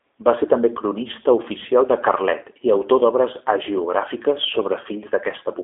Va ser també cronista oficial de Carlet, i autor d'obres hagiogràfiques sobre fills d'aquesta